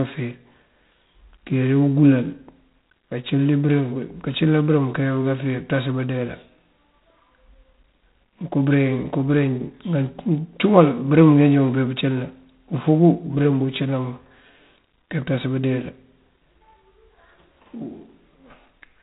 kafer. Kayá dí ngulal kancëlëna bërëm kayá kafer kanţas bandeela. ngënko bëreŋ ngëncumal bërëm ngí ngandoon ngëmpe pëncëlina, ufúgú bërëm dí uncëlëna dun ajá uyá pënţas bandeela.